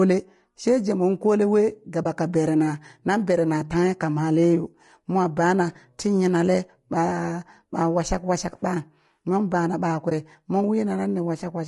kole sheje mon kole we gaba ka berena nan berena tanghe ka male yo mo bana ti yinale ɓa ɓa wasak wasak ɓang mon bana ɓa kwe mon wina nan ne wasa